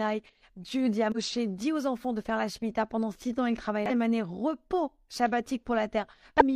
Dieu dit à Moshe, dit aux enfants de faire la Shemitah. Pendant six ans, ils travaillent année, repos shabbatique pour la terre. semis,